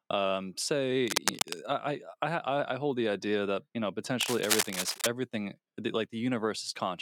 um, say, I, I I hold the idea that you know potentially everything is everything like the universe is